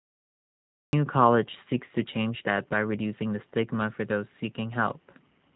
new college seeks to change that by reducing the stigma for those seeking help